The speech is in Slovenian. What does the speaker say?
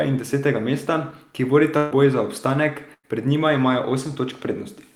in desetega mesta, ki vodita v boj za obstanek, pred njima imajo osem točk prednosti.